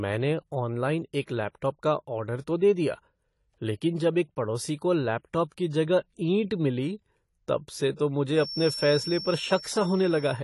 मैंने ऑनलाइन एक लैपटॉप का ऑर्डर तो दे दिया, लेकिन जब एक पड़ोसी को लैपटॉप की जगह ईंट मिली, तब से तो मुझे अपने फैसले पर शक सा होने लगा है।